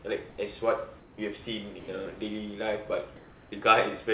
like as what we have seen in the daily life but the guy is very